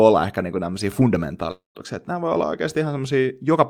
olla ehkä niin kuin tämmöisiä fundamentaaleja muutoksia. Nämä voi olla oikeasti ihan semmoisia